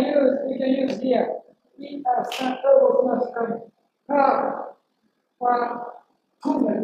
use, you can use here. We have some double slash coming. Ha! Fa! Come this